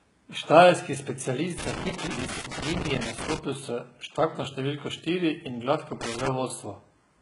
Štajerski specialist za hitri disciplini je nastopil s štartno številko štiri in gladko prevzel vodstvo.